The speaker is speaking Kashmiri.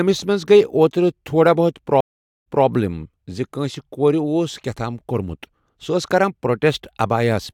منٛز گے اوترٕ تھوڑا بہت پرابلِم زِ کٲنٛسہِ کورِ اوس کیٚاہ تام کوٚرمُت۔ سۄ ٲس کران پروٹیٚسٹ عبایَہَس